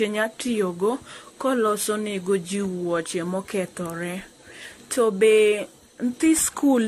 nya tiyo go koloso ne go jii wuoche mokethore . To be nyithi skul